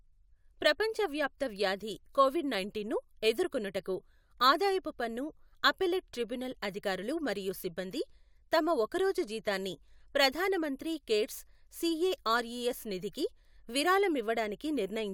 ప్రపంచ వ్యాప్త వ్యాధి కొవిడ్ నైంటీన్ను ఎదుర్కొనుటకు ఆదాయపు పన్ను అప్పెల్లేట్ ట్రిబ్యునల్ అధికారులు మరియు సిబ్బంది తమ ఒక రోజు జీతాన్ని ప్రధాన మంత్రి కేర్స్ సిఏఆర్ఇఎస్ నిధికి విరాళమివ్వడానికి నిర్ణయించారు.